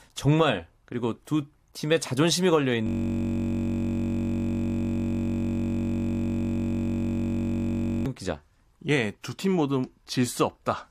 정말 그리고 두 팀의 자존심이 걸려있는 황민국 기자. 예, 두 팀 모두 질 수 없다.